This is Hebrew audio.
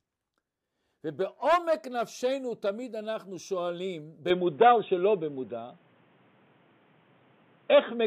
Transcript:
ובעומק נפשנו תמיד אנחנו שואלים, במודע או שלא במודע, איך